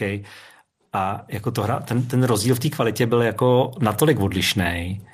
A jako to hra, ten, ten rozdíl v té kvalitě byl jako natolik odlišný,